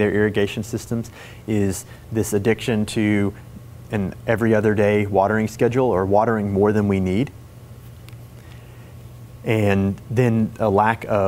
their irrigation systems is this addiction to an every other day watering schedule or watering more than we need. And then a lack